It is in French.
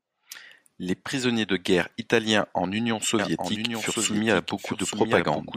Les prisonniers de guerre italiens en Union soviétique furent soumis à beaucoup de propagande.